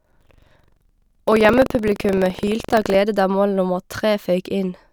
Og hjemmepublikumet hylte av glede da mål nummer tre føyk inn.